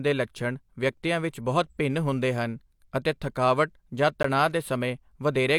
ਦੇ ਲੱਛਣ ਵਿਅਕਤੀਆਂ ਵਿੱਚ ਬਹੁਤ ਭਿੰਨ ਹੁੰਦੇ ਹਨ ਅਤੇ ਥਕਾਵਟ ਜਾਂ ਤਣਾਅ ਦੇ ਸਮੇਂ ਵਧੇਰੇ